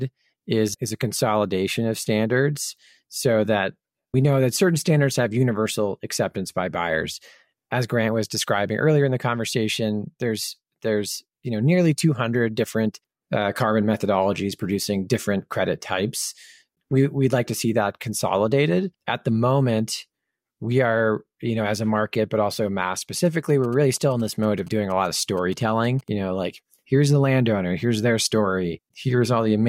is is a consolidation of standards so that we know that certain standards have universal acceptance by buyers. As Grant was describing earlier in the conversation, there's there's you know nearly 200 different uh, carbon methodologies producing different credit types. We, we'd like to see that consolidated. At the moment, we are you know as a market, but also Mast specifically, we're really still in this mode of doing a lot of storytelling. You know, like here's the landowner, here's their story, here's all the